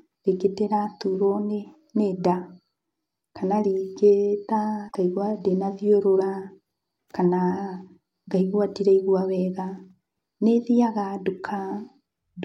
rĩngĩ ndĩraturwo nĩ, nĩ nda, kana rĩngĩ ta ngaigua ndĩna thiũrũra kana ngaigua ndiraigua wega, nĩthiaga nduka